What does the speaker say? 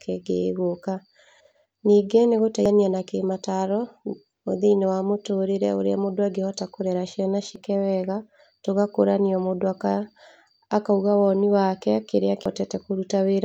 ĩngĩ ĩgũka, ningĩ nĩ gũteithania na kĩmataro thĩiniĩ wa mũtũrĩre ũrĩa mũndũ angĩhota kũrera ciana ciake wega, tũgakũrania mũndũ akauga woni wake kĩrĩa kĩhotete kũruta wĩra